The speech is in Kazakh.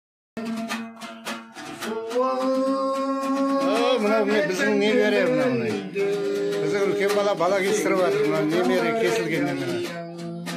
мынау біздің немере мынау міне біздің үлкен бала бала кестіріп жатыр мынау немере кесілгеннен міне